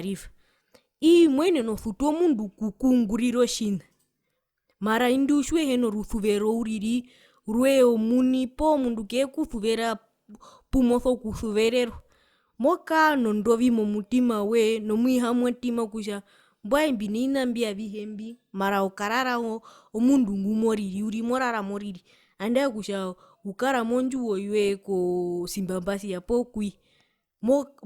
ii moenene osutu omundu okukungurira otjina mara indi tjiuhena orusuvero uriri rwee omuni poo omundu kekusuvera pomoso kusuvererwa mokaa nondovi momutima woye nomwihamwatima kutja mbwae mbino vina mbi avihe mbi mara ukarara omundu ngumoriri morara amoriri andae kutja ukara mondjiwo yoye ko cembambacia uriri poo kuye mo